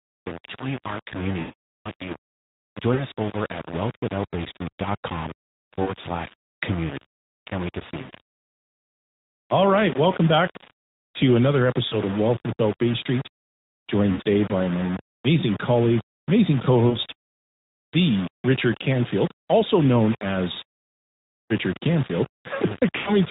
then join our community. We want you. Join us over at wealthwithoutbaystreet.com forward slash community. Can't wait to see you there. All right. Welcome back to another episode of Wealth Without Bay Street. Joined today by my amazing colleague, amazing co host, the Richard Canfield, also known as Richard Canfield, coming